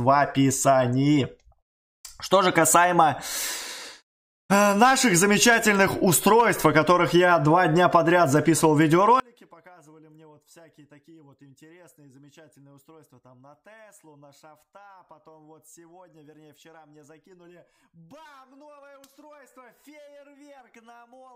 в описании. Что же касаемо Э, наших замечательных устройств, о которых я два дня подряд записывал видеоролики, показывали мне вот всякие такие вот интересные, замечательные устройства там на Теслу, на Шафта, потом вот сегодня, вернее вчера мне закинули, бам, новое устройство, фейерверк на молот,